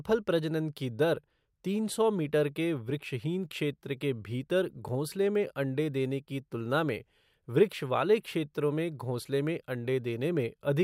सफल प्रजनन की दर तीन सौ मीटर के वृक्षहीन क्षेत्र के भीतर घोंसले में अंडे देने की तुलना में वृक्ष वाले क्षेत्रों में घोंसले में अंडे देने में अधिक